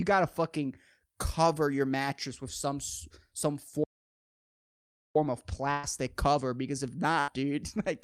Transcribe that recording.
you gotta fucking cover your mattress with some some form of plastic cover because if not, dude, like